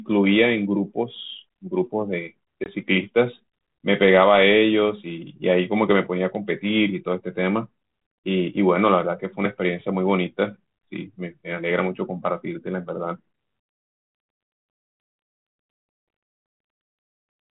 incluía en grupos, grupos de, de ciclistas. Me pegaba a ellos y, y ahí como que me ponía a competir y todo este tema. Y, y bueno, la verdad que fue una experiencia muy bonita. Sí, me, me alegra mucho compartírtela, en verdad.